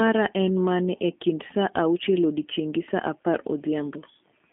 mara en mane e kind saa uachiel odiechieng gi saa apar odhiambo